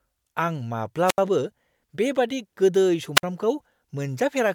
आं माब्लाबाबो बेबादि गोदै सुमफ्रामखौ मोनजाफेराखैमोन